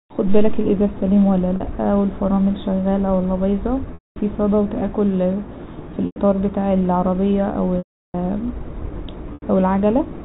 خد بالك الازاز سليم ولا لا والفرامل شغاله ولا بايظة وفي صدى وتآكل في الإطار بتاع العربية أو ال- أو العجلة